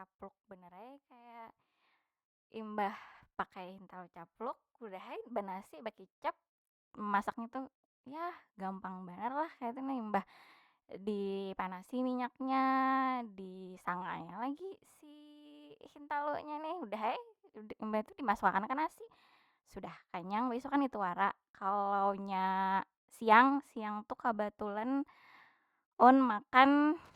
capluk banar ai kaya, imbah pakai hintalu capluk udah ai banasi bakicap. Masaknya tu yah gampang banar lah, kaytu nah. Imbah dipanasi minyaknya, disanganya lagi si hintalunya ni. Udah ai mabh itu dimasuk akan ke nasi, sudah kanyang. Baisukan itu wara. Kalaunya siang, siang tu kabatulan ulun makan,